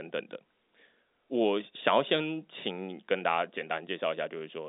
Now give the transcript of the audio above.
等的。我想要先请跟大家简单介绍一下，就是说